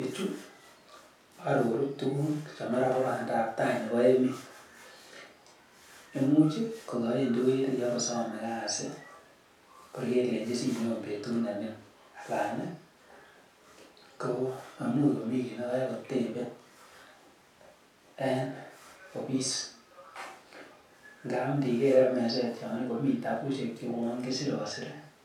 bichuu ororu tukuk che mara ko pandap tai nebo emet, imuch chii kokowendii weri kobo kosome kazi anan kor kelenji sinyon betut nenin anan nii ko imuch komii kit nekotebe en office ngap idiker en meset yon nii komii tabushek che uwon kisirisiri